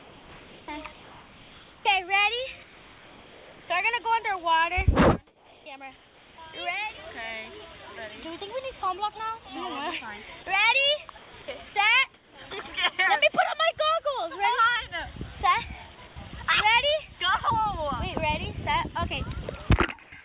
Okay. Okay, ready? So we're gonna go underwater. Let me clean the camera. You ready? Okay, ready. Do we think we need sunblock now? No, no. fine. Ready? Okay. Set. I'm scared. Let me put on my goggles. Ready? Set. Ah. Ready? Go. Wait, ready? Set. Okay.